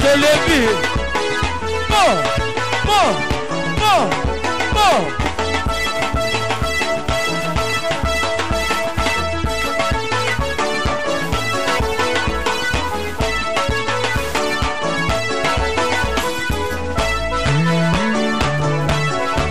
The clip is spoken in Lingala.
olebi mo mo mo mo.